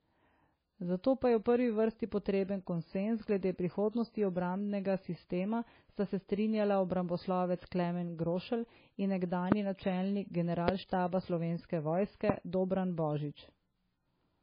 Za to pa je v prvi vrsti potreben konsenz glede prihodnosti obrambnega sistema, sta se strinjala obramboslovec Klemen Grošelj in nekdanji načelnik Generalštaba Slovenske vojske Dobran Božič.